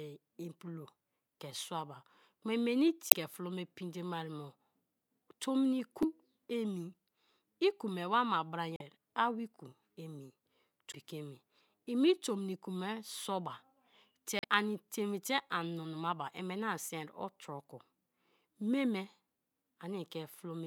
en pulo ke suaba flo me pee dee mari bo; tomiku emi; ikume wa ba bra wer, awoo-iku emi, piki emi; ime tomniku me soaba te ani teime te ani nunumaba imeni an siarai otroku; mei me ani ke flo me